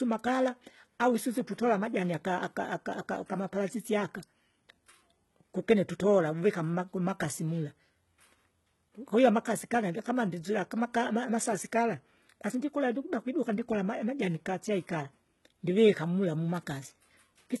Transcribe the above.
nditsuma kala, au isusututola amajani aga- aga- aga- agamaparachisi aka. Kukene tutola uvika mma- mmkasi mula, kwahiyo amaksi gala vika kama mzira kaka ka amasasi kala. Basi ndikula ndikuba kwiduka ndikula ama- amajani kasyai kala. Ndivika mula mumakasi,